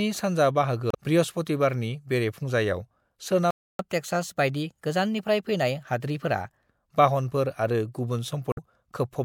सानजा बाहागोआव बृहस्पतिबारनि बेरेफुंजायाव सोनाब टेक्सास बायदि गोजान्निफ्राय फैनाय हाद्रिफोरा बाहनफोर आरो गुबुन सम्फ'थिखौ